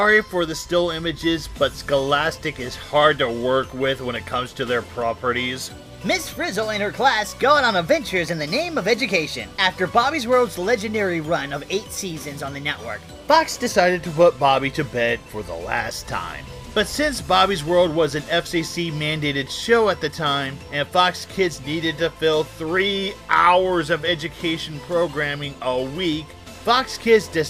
for the still images, but Scholastic is hard to work with when it comes to their properties. Miss Frizzle and her class go out on adventures in the name of education. After Bobby's World's legendary run of eight seasons on the network, Fox decided to put Bobby to bed for the last time. But since Bobby's World was an FCC mandated show at the time, and Fox Kids needed to fill three hours of education programming a week, Fox Kids